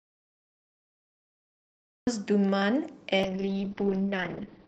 Dunman and Lee Boon Ngan